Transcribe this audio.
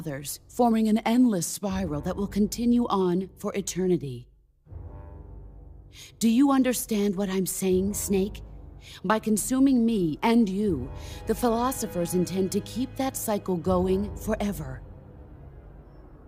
others, forming an endless spiral that will continue on for eternity. Do you understand what I'm saying, Snake? By consuming me and you, the philosophers intend to keep that cycle going forever.